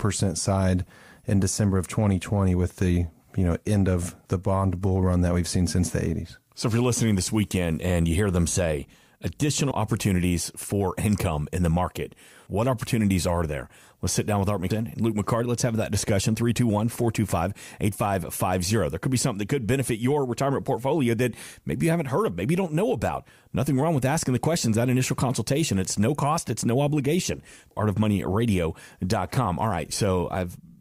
side in December of 2020 with the, you know, end of the bond bull run that we've seen since the 80s. So if you're listening this weekend and you hear them say, additional opportunities for income in the market. What opportunities are there? Let's sit down with Art McPherson and Luke McCarty. Let's have that discussion. 321 425 8550. There could be something that could benefit your retirement portfolio that maybe you haven't heard of, maybe you don't know about. Nothing wrong with asking the questions that initial consultation. It's no cost, it's no obligation. Artofmoneyradio.com. All right, so I've